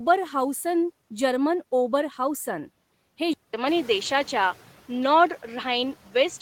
Oberhausen German Oberhausen हे Germany देशाच्या Nordrhein Westfalen